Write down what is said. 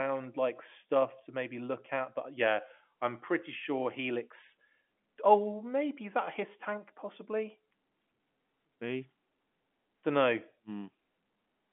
background like stuff to maybe look at, but yeah, I'm pretty sure Helix. Oh, maybe is that HISS tank possibly? Me? Don't know. Hmm.